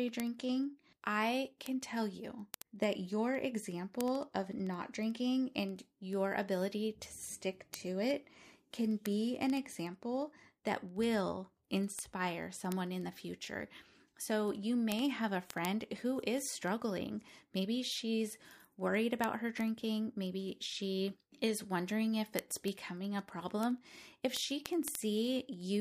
be drinking, I can tell you that your example of not drinking and your ability to stick to it can be an example that will inspire someone in the future. So you may have a friend who is struggling. Maybe she's worried about her drinking. Maybe she is wondering if it's becoming a problem. If she can see you